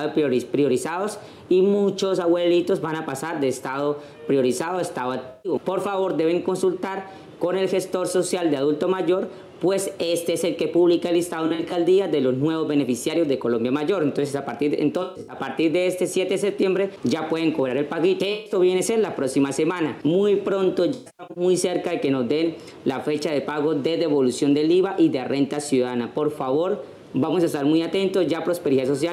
de priorizados y muchos abuelitos van a pasar de estado priorizado a estado activo. Por favor deben consultar con el gestor social de adulto mayor, pues este es el que publica el listado en alcaldía de los nuevos beneficiarios de Colombia Mayor. Entonces, a partir, de, entonces, a partir de este 7 de septiembre ya pueden cobrar el paguito. Esto viene a ser la próxima semana. Muy pronto ya estamos muy cerca de que nos den la fecha de pago de devolución del IVA y de renta ciudadana. Por favor, vamos a estar muy atentos. Ya Prosperidad Social